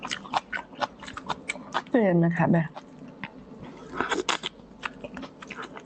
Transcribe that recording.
对，没看呗。